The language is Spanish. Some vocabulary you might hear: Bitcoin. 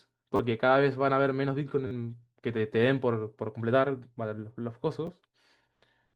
porque cada vez van a haber menos bitcoins que te, te den por, por completar para los, los cosos,